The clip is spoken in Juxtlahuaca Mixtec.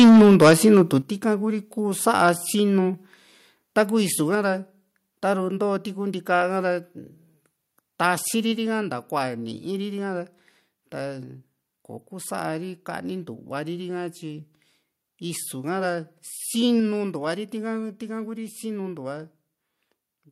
sinintua sinu tu tika kuu ri kuu sa´a sinu taku isu ha´ra taru into ti kuu nti´ka a´ra tasiri ri´ka ntakua nii ri ri´ka ra ta kò´o kusari kani ntu´vari ri´ka tyi isu ka´ra sinuntu´va ri tika tika kuu ri sinununtu´a